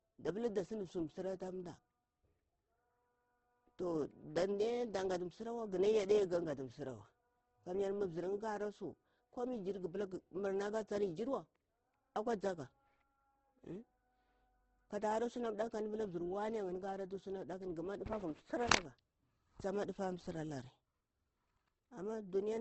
da pula da sinsu msira ta turamda to dantu dadi ghatu msirawa gadi ghatu sinsirawa kamya mi mzir'ya ƙa hara su murna katsari jirwa akwa zaga kala hara suna ɗaku kan mda pula mzir yin tahara suna ɗaku ha ɗafagu msira ga tsama ɗufa msira lari amma duniya